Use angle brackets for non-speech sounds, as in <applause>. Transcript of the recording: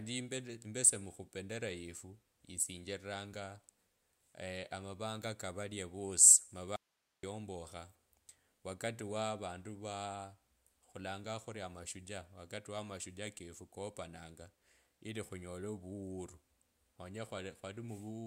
ranji imbesemu khupendera yefu isinjiriranga amavanga <hesitation> amavanga ka valia vosi mavanga kayombokha wakati wa vandu vaa khulanganga amashujaa wakati wamashujaa kefu kapananga ili khunyole ovuhuri omanye khwali muvuu